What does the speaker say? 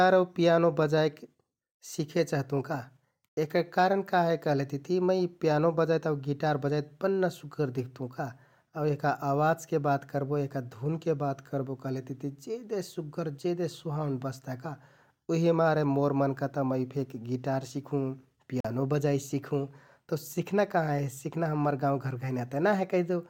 आउ पियानो बजाइक सिखे चहतुँ का, यहका कारणका है कहलेतिति मै पियानो बजाइत आउ गिटार बजाइत बन्ना सुग्घर दिख्तुँ का । आउ एहका आवाजके बात करबो, यहका धुनके बात करबो कहलेतिति जेदे सुग्घर, जेदे सुहाउन बज्ता का उहिमारे मोर मन कहता मै फेक गिटार सिखुँ, पियानो बजाइ सिखुँ । तौ सिखना कहाँ हे, सिखना हम्मर गाउँघर घैंना ते ना हे कहिदेउ,